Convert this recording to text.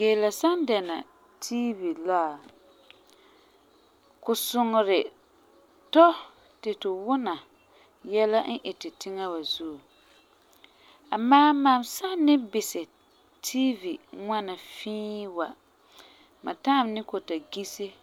Gee la san dɛna tiibi la, ku suŋeri tu ti tu wuna yɛla n iti tiŋa wa zuo, amaa mam san ni bisɛ tiibi ŋwana fii wa mam ta'am ni ta gise